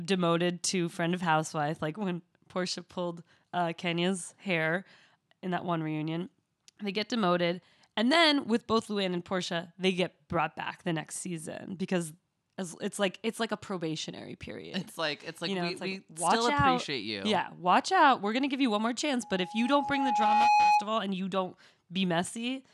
demoted to friend of housewife. Like when Porsha pulled uh, Kenya's hair in that one reunion, they get demoted, and then with both Luann and Porsha, they get brought back the next season because it's like it's like a probationary period. It's like it's like you know, we, it's like, we still out. appreciate you. Yeah, watch out. We're gonna give you one more chance, but if you don't bring the drama first of all, and you don't be messy,